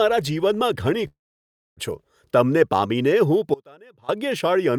મારા જીવનમાં ઘણી છો. તમને પામીને હું ભાગ્યશાળી